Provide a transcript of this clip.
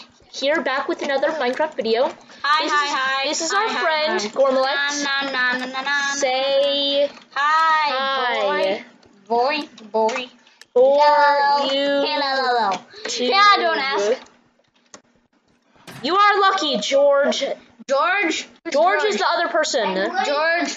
here back with another Minecraft video. Hi, this hi, is, hi. This is hi, our hi, friend hi. Say hi. Hi. Boy, boy, boy. hello. you. Hello, yeah, don't ask. You are lucky, George. George. George, George is the other person. George.